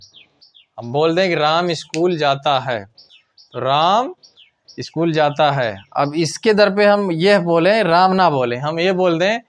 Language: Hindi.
हम बोल दें कि राम स्कूल जाता है तो राम स्कूल जाता है अब इसके दर पे हम यह बोलें राम ना बोलें हम ये बोल दें